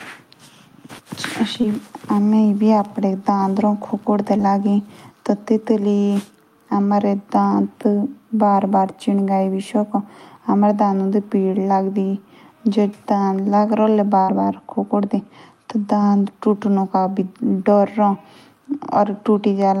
जस हमें आपदे दांत तो खोखदे दे लगी। ते तेतुली हमारे दन्त चिड़गई बी शक पाओ। या तेतुली पीड बी लगदे। जे लगे तो ले खोकड़े